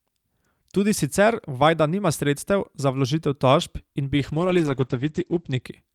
Tudi sicer Vajda nima sredstev za vložitev tožb in bi jih morali zagotoviti upniki.